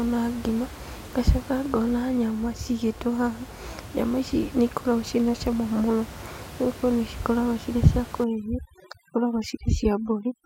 ngima, ngacoka ngona nyama cigĩtwo haha. Nyama ici nĩikoragwo na cama mũno tondũ nĩcikoragwo cirĩ cia kũhĩhio. Cikoragwo cirĩ cia mbũri